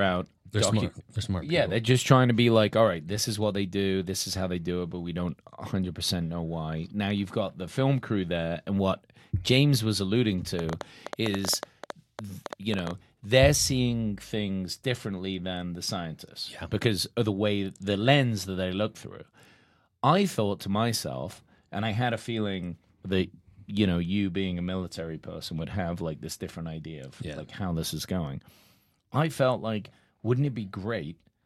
out they're docu- smart. They're smart. Yeah, they're just trying to be like, all right, this is what they do, this is how they do it, but we don't 100% know why. Now you've got the film crew there, and what James was alluding to is, you know, they're seeing things differently than the scientists yeah. because of the way, the lens that they look through. I thought to myself, and I had a feeling that you know you being a military person would have like this different idea of yeah. like how this is going i felt like wouldn't it be great